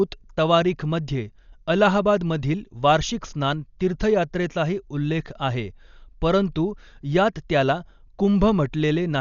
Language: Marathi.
उत तवारीखमध्ये अलाहाबादमधील वार्षिक स्नान तीर्थयात्रेचाही उल्लेख आहे, परंतु यात त्याला कुंभ म्हटलेले